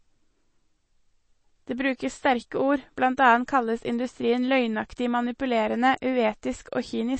Det brukes sterke ord , blant annet kalles industrien løgnaktig, manipulerende, uetisk og kynisk.